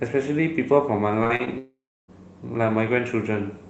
especially people from my line like my grandchildren